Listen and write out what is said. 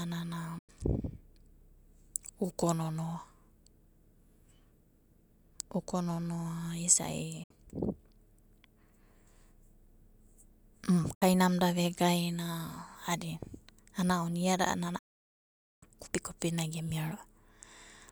anana uko nonoa. Uko nonoa isai, kainamna vegaindia a'adina. Ana ounana i'da adina. Ana ounana kopikopida.